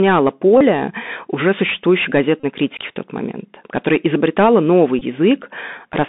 поле уже существующей газетной критики в тот момент, которая изобретала новый язык